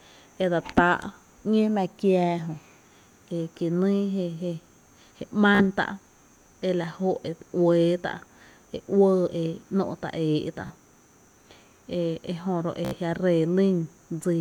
dse táá’ ‘ñó mⱥⱥ kiää jö e kie’ nýy je je ‘má’ tá’ e la jóó’ e uɇɇ tá’ e uɇɇ e ‘nó’ tá’ e éé’ tá’ e e jö ro’ a jia’ ree lýn dsii